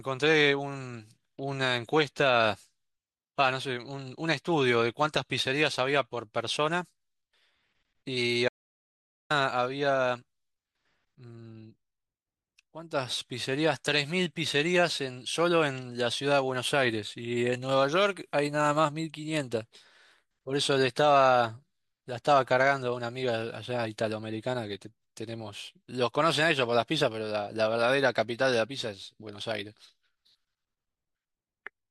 encontré un, una encuesta, ah, no sé, un, un estudio de cuántas pizzerías había por persona, y había, mm, ¿cuántas pizzerías? tres mil pizzerías en, solo en la ciudad de Buenos Aires, y en Nueva York hay nada más 1.500. Por eso le estaba, la estaba cargando a una amiga allá italoamericana que te- tenemos. Los conocen a ellos por las pizzas, pero la, la verdadera capital de la pizza es Buenos Aires.